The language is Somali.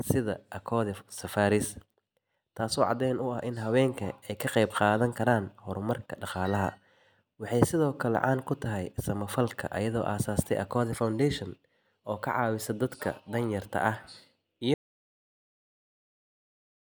hal habeeney ka qeyb qaadan karto